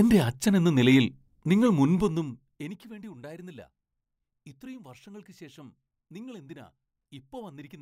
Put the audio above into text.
എന്റെ അച്ഛനെന്ന നിലയിൽ, നിങ്ങൾ മുൻപൊന്നും എനിക്കുവേണ്ടി ഉണ്ടായിരുന്നില്ല. ഇത്രയും വർഷങ്ങൾക്ക് ശേഷം നിങ്ങൾ എന്തിനാ ഇപ്പോ വന്നിരിക്കുന്നെ?